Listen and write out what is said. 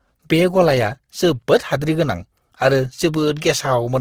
बे गलाया जोबोद हाद्रि गोनां आरो जोबोद गेसाव